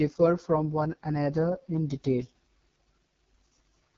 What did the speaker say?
differ from one another in detail.